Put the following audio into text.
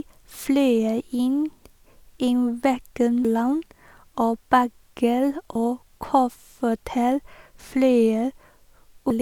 fløy inn i veggen foran, og bager og kofferter fløy omkring.